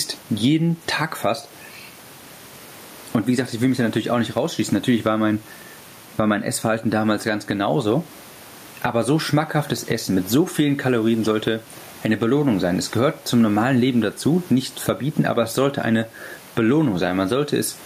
isst. Jeden Tag fast. Und wie gesagt, ich will mich da natürlich auch nicht rausschließen. Natürlich war mein, war mein Essverhalten damals ganz genauso. Aber so schmackhaftes Essen mit so vielen Kalorien sollte eine Belohnung sein. Es gehört zum normalen Leben dazu, nicht verbieten, aber es sollte eine Belohnung sein. Man sollte es